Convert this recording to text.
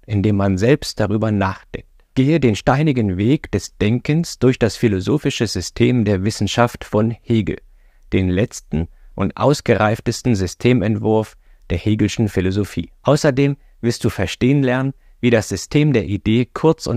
indem man selbst darüber nachdenkt gehe den steinigen Weg des Denkens durch das philosophische System der Wissenschaft von Hegel, den letzten und ausgereiftesten Systementwurf der Hegelschen Philosophie. Außerdem wirst du verstehen lernen, wie das System der Idee kurz und